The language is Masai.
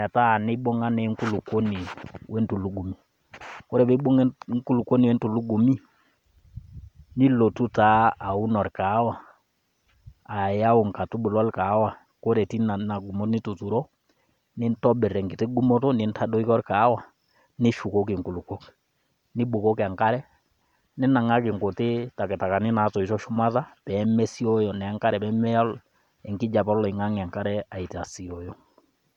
metaa neibung'a naa enkulukuoni wentulugumi. Ore peibung'a enkulukuoni wentulugumi, nilotu taa aun olkahawa aaiyau inkaitubulu olkahawa, ore tenena gumot nituturo, nintobir enkiti gumoto nintadoiki olkahawa nishukoki inkulukuok, nibukoki engare, ninang'aki nkuti takatakani naatoito shumata pee mesioyo naa engare, peemeya enkijape oloing'ang'e enkare aitasioyo.